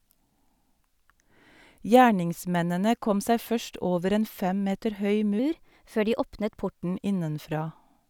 Gjerningsmennene kom seg først over en fem meter høy mur, før de åpnet porten innenfra.